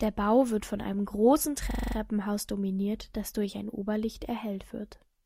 Der Bau wird von einem großen Treppenhaus dominiert, das durch ein Oberlicht erhellt wird.